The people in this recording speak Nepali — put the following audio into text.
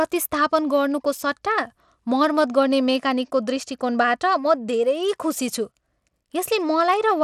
प्रतिस्थापन गर्नुको सट्टा मर्मत गर्ने मेकानिकको दृष्टिकोणबाट म धेरै खुशी छु। यसले मलाई र